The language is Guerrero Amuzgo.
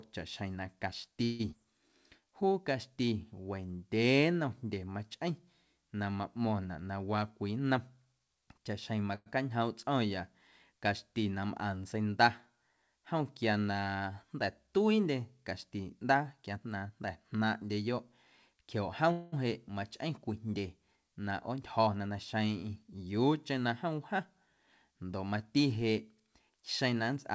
chaꞌxjeⁿ na caxti, juu caxti wendyee nnom jndye machꞌeⁿ na maꞌmo̱ⁿnaꞌ na waa cwii nnom chaꞌxjeⁿ macañjoomꞌ tsꞌo̱ⁿya caxti na mꞌaⁿ ntseinda jom quia na jnda̱ tuiindye caxtiꞌndaa quia na jnda̱ jnaⁿꞌndyeyoꞌ quiajoꞌ jom jeꞌ machꞌeⁿ cwii jndye na ꞌoontyjo̱na naxeeⁿꞌeⁿ yuucheⁿ na jom wjaⁿ ndoꞌ mati jeꞌ xeⁿ na